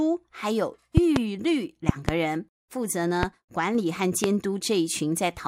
还有玉律两个人负责呢，管理和监督这一群在桃